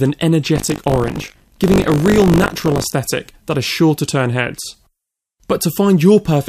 an energetic orange, giving it a real natural aesthetic that is sure to turn heads. But to find your perfect